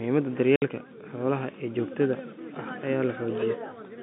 Muhiimadda daryeelka xoolaha ee joogtada ah ayaa la xoojiyaa.